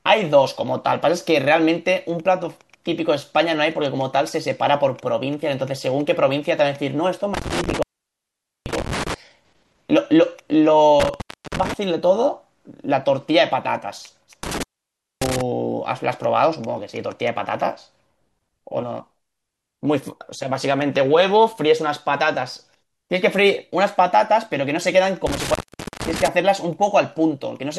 Hay dos como tal, pasa es que realmente un plato típico de España no hay porque como tal se separa por provincias, entonces según qué provincia te van a decir, no, esto es Lo, lo- lo- fácil de todo, la tortilla de patatas. tú has, la has probado, supongo que sí, tortilla de patatas. O no. Muy, f- o sea, básicamente huevo, fríes unas patatas. Tienes que freír unas patatas, pero que no se quedan como hacerlas un poco al punto, que no se